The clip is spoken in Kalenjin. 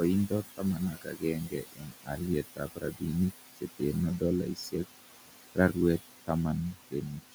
boroyindo 11 en alyet ab rabinik cheteno dolaisiek rarwet 10.5